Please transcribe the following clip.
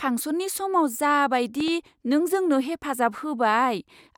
फांसननि समाव जा बायदि नों जोंनो हेफाजाब होबाय,